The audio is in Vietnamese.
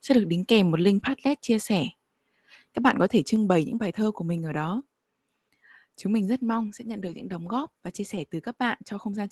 sẽ được đính kèm một link Padlet chia sẻ. Các bạn có thể trưng bày những bài thơ của mình ở đó. Chúng mình rất mong sẽ nhận được những đóng góp và chia sẻ từ các bạn cho không gian